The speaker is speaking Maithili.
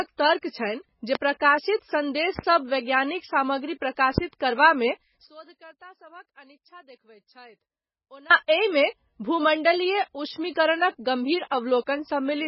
तर्क छनि जे प्रकाशित सन्देशसब वैज्ञानिक सामग्री प्रकाशित करबामे शोधकर्तासभक अनिच्छा देखबैत छै, ओना एहिमे भूमण्डलीय ऊष्मीकरणक गम्भीर अवलोकन सम्मिलित